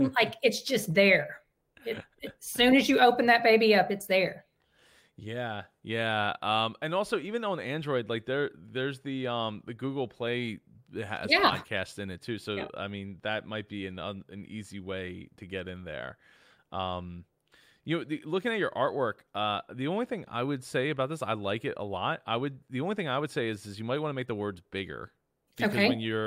like it's just there it, as soon as you open that baby up, it's there. Yeah, yeah. Um, and also even on Android, like there, there's the um the Google Play has yeah. podcast in it too. So yeah. I mean, that might be an un, an easy way to get in there. Um, you know, the, looking at your artwork, uh, the only thing I would say about this, I like it a lot. I would the only thing I would say is is you might want to make the words bigger because okay. when you're